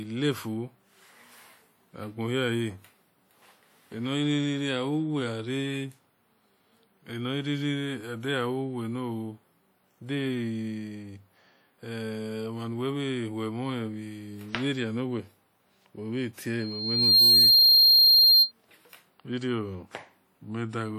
lefo aghon-hia le enor riri gha khi bhe ria nor wel nor-ooo inel bhe tiele wel wel nor do-te irio mel da